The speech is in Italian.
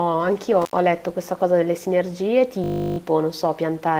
anch'io ho letto questa cosa delle sinergie, tipo, non so, piantare